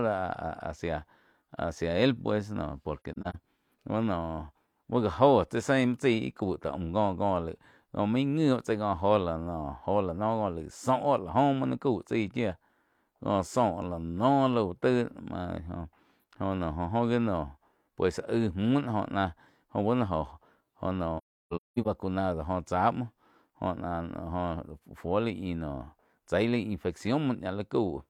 áh-áh hacia-hacia el pues por que náh noh bá ja óhh tsi se muo tsaí cau tá aum có-có laig có main nguin có joh la noh láh noh có laig zóh oh láh jo muo naih cau chái chía muo ni cau chái chía có zóh la noh lau taig madre jo noh jo gi pues aih müh joh náh buh noh joh noh jo loi vacunado joh chá muo jho náh joh jho chái fuo lai chaí lai infección ña li cau.